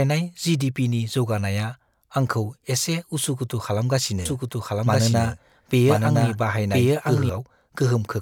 जि.डि.पि.नि जौगानाया आंखौ एसे उसु-खुथु खालामगासिनो, मानोना बेयो आंनि बाहायनाय गोहोआव गोहोम